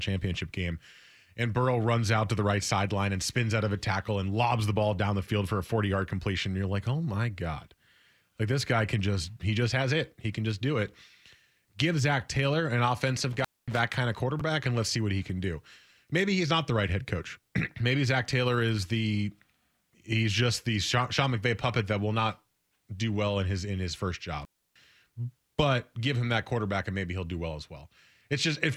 championship game, and Burrow runs out to the right sideline and spins out of a tackle and lobs the ball down the field for a forty yard completion. And you're like, oh my god, like this guy can just he just has it. He can just do it. Give Zach Taylor an offensive that kind of quarterback, and let's see what he can do. Maybe he's not the right head coach. Maybe Zach Taylor is the he's just the Sean McVay puppet that will not do well in his in his first job. But give him that quarterback and maybe he'll do well as well. It's just it